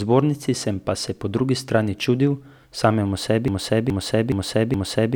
zbornici sem se pa po drugi strani čudil samemu sebi, sem